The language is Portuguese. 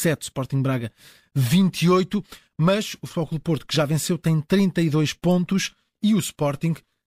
o Sporting Braga 28, mas o Futebol Clube Porto, que já venceu, tem 32 pontos e o Sporting